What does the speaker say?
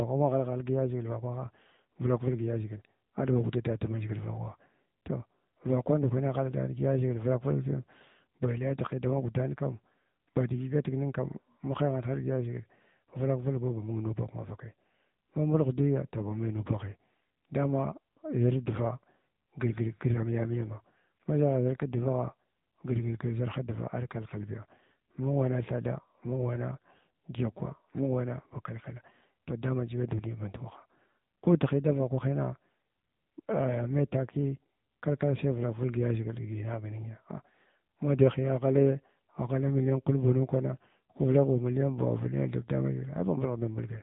vakwaha aghalg ghalg kiyaʒhilgila vakwaha vulag yaʒhigil aɗba guda dadamaʒhgil vakwah toh vakaranda dakwani agh ghalgan ka va ʒhigil vulag vulg tsim baille adhi dama gudam kam badigi agh gatig kam ma haighanta haigha yaʒhigil vulag vulg ma ba hung numbagh mavakai mavulakai toh mai ba nuubagl toh dama zarha dvaa gir gir am yaa miyama haʒhargha ʒhar kəragha gər gər zarha dragh ar kalkalbiya mung wana chaddaa, mung wanng dyəkwaa hung wana ba kal kala toh dama ndʒiga duniya band kwaha koh dəghə dava vaka kwanina maiy tauiyii kal kal sai vulaka vulg dada maʒhgili kidigi anag ningya ma digh hyəya ghala agh ghala million kulbuu nung kwana ka vulaga ba million buuwa, million thiɓa damaʒhgil ai ba mulakadm mulga ai